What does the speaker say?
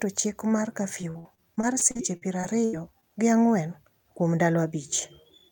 chik mar kafiu mar seche piero ariyo gi ang'wen kuom ndalo abich,